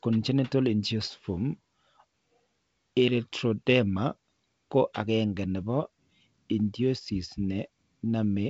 congenital ichthyosiform erythroderma ko agenge neebo ichthysosis ne naame